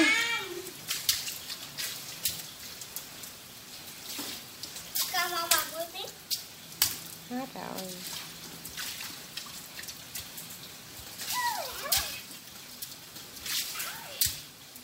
hết rồi